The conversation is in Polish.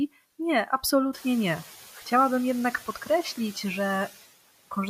Nie, absolutnie nie. Chciałabym jednak podkreślić, że